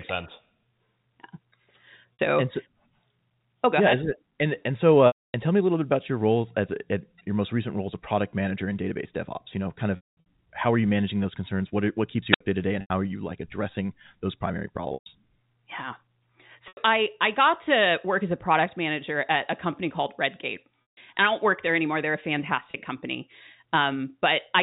sense. Yeah. So, and so, oh, go yeah, ahead. And and so uh, and tell me a little bit about your role as a, your most recent role as a product manager in database DevOps. You know, kind of how are you managing those concerns? What what keeps you up to today, and how are you like addressing those primary problems? Yeah. So I I got to work as a product manager at a company called Redgate. And I don't work there anymore. They're a fantastic company. Um, but I